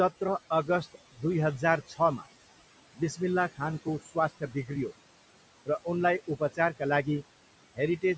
सत्र अगस्त दुई हजार छमा, बिस्मिल्लाह खानको स्वास्थ्य बिग्रियो र उनलाई उपचारका लागि हेरिटेज